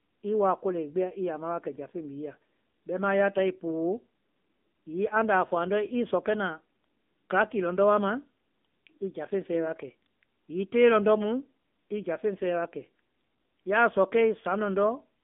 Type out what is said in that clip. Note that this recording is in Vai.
i woa ko lɛi gbi a i yaa ma kɛ jafeŋ bhii ya. Bɛmaã ya tae poo, hiŋi anda a fɔ andɔ i sɔkɛ na kilaki lɔndɔ́ wa ma, i jafeŋ fɛɛ wa kɛ, hiŋi tee lɔndɔ́ mu i jafeŋ fɛɛ wa kɛ, ya sɔkɛe saŋ lɔndɔ́ɔ